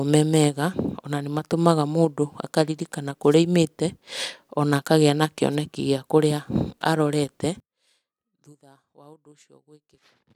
me mega. Ona nĩ matũmaga mũndũ akaririkana kũrĩa aumĩte, ona akagĩa na kĩoneki gĩa kũrĩa arorete, thutha wa ũndũ ũcio gũĩkĩka.